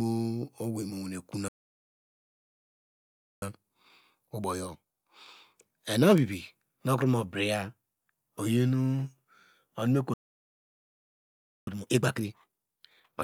owei mowane konu oboyuyo enum vivi no okeomobriya oyino enam mekotomo iybakri